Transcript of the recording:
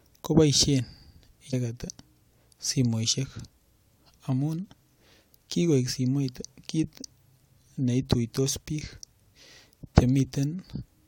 ko boisien icheget simoisiek amun kigoik simoit kit ne ituitos bik chemiten